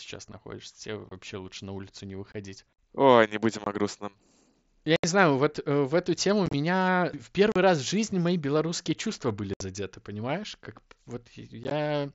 сейчас находишься. Тебе вообще лучше на улицу не выходить. О, не будем о грустном. Я не знаю, вот э, в эту тему меня в первый раз в жизни мои белорусские чувства были задеты, понимаешь? Как вот я,